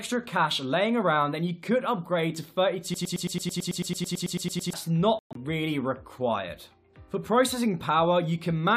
extra cash laying around, then you could upgrade to 32GB that's not really required. For processing power, you can